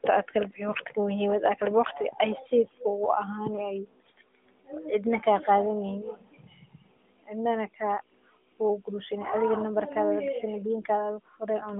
aad kalabixi waqtiga muhimada aad kalabixi waqtigi ay sidi ku ahani ay cidna kaqadaneynin cidna kugu gurshaneynin adiga lumbarkaga aya gashani pinkaga kufuri oona